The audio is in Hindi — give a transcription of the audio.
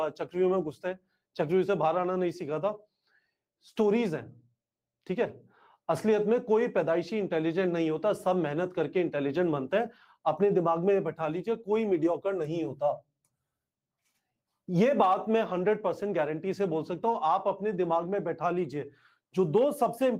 चक्रव्यूह में घुसते हैं चक्रव्यूह से बाहर आना नहीं सीखा था स्टोरीज हैं ठीक है असलियत में कोई पैदाइशी इंटेलिजेंट नहीं होता सब मेहनत करके इंटेलिजेंट बनते हैं अपने दिमाग में बैठा लीजिए कोई मीडियोकर नहीं होता ये बात मैं हंड्रेड परसेंट गारंटी से बोल सकता हूं आप अपने दिमाग में बैठा लीजिए जो दो सबसे